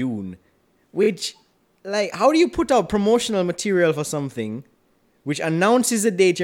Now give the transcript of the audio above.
June," which, like, how do you put out promotional material for something, which announces the date